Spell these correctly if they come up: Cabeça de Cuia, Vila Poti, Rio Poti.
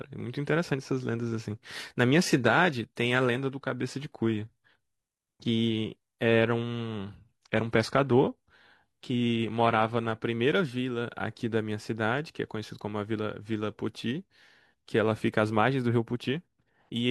É muito interessante essas lendas assim. Na minha cidade tem a lenda do Cabeça de Cuia, que era um era um pescador que morava na primeira vila aqui da minha cidade, que é conhecido como a Vila Vila Poti, que ela fica às margens do Rio Poti, e